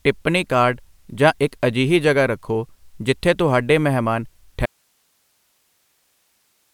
ਟਿੱਪਣੀ ਕਾਰਡ ਜਾਂ ਇੱਕ ਅਜਿਹੀ ਜਗ੍ਹਾ ਰੱਖੋ ਜਿੱਥੇ ਤੁਹਾਡੇ ਮਹਿਮਾਨ